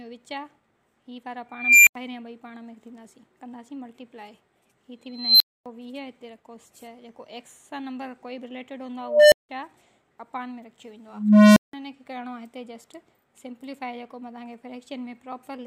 विचा आहे ही वारा या बी पा में थींदासीं कंदासीं मल्टीप्लाए ही थी वी इतने रखो छह जेको एक्स सां नंबर कोई बि रिलेटेड हूंदो उहो अपान में रखियो वेंदो हिनखे करिणो जस्ट सिंप्लीफाए जेको मां फ्रैक्शन में प्रॉपरली